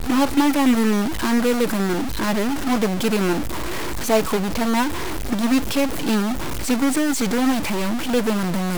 महात्मा गान्धीनि आंगो लोगोमोन आरो मददगिरिमोन, जायखौ बिथाङा गिबिखेब इं जिगुजौ जिद' माइथायाव लोगो मोन्दोंमोन।